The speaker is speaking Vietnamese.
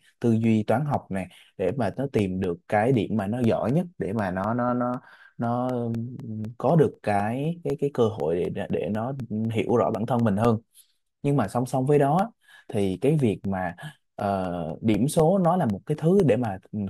tư duy toán học để mà nó tìm được cái điểm mà nó giỏi nhất để mà nó nó nó nó có được cái cái cái cơ hội để để nó hiểu rõ bản thân mình hơn nhưng mà song song với đó thì cái việc mà ờ, điểm số nó là một cái thứ để mà